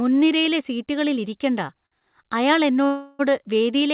മുൻനിരയിലെ സീറ്റുകളിൽ ഇരിക്കണ്ട. അയാൾ എന്നോട് വേദിയിലേക്ക്